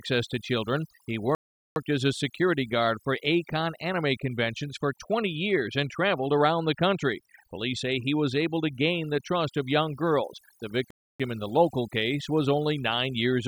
access to children. He worked as a security guard for A-Kon anime conventions for 20 years and traveled around the country. Police say he was able to gain the trust of young girls girls. The victim in the local case was only nine years